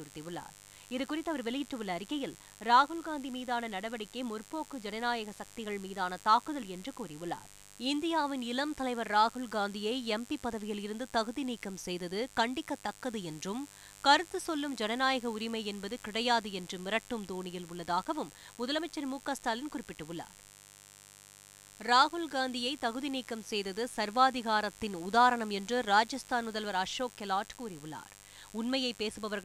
வலியுறுத்தியுள்ளார் இதுகுறித்து அவர் வெளியிட்டுள்ள அறிக்கையில் ராகுல் காந்தி மீதான நடவடிக்கை முற்போக்கு ஜனநாயக சக்திகள் மீதான தாக்குதல் என்று கூறியுள்ளார் இந்தியாவின் இளம் தலைவர் ராகுல் காந்தியை எம்பி பதவியில் இருந்து தகுதி நீக்கம் செய்தது கண்டிக்கத்தக்கது என்றும் கருத்து சொல்லும் ஜனநாயக உரிமை என்பது கிடையாது என்று மிரட்டும் தோணியில் உள்ளதாகவும் முதலமைச்சர் மு ஸ்டாலின் குறிப்பிட்டுள்ளார் ராகுல் காந்தியை தகுதி நீக்கம் செய்தது சர்வாதிகாரத்தின் உதாரணம் என்று ராஜஸ்தான் முதல்வர் அசோக் கெலாட் கூறியுள்ளார் உண்மையை பேசுபவர்களை